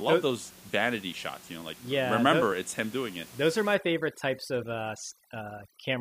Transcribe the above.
love those, those, vanity shots. You know, like yeah, remember it's him doing it. Those are my favorite types of uh, uh, camera